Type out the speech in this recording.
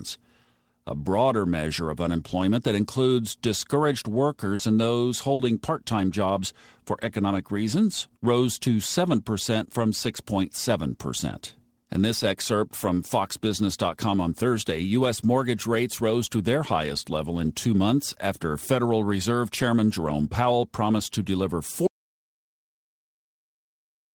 A broader measure of unemployment that includes discouraged workers and those holding part time jobs for economic reasons rose to 7% from 6.7%. And this excerpt from FoxBusiness.com on Thursday U.S. mortgage rates rose to their highest level in two months after Federal Reserve Chairman Jerome Powell promised to deliver forceful warned